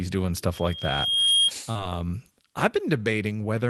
he's doing stuff like that. Um, I've been debating whether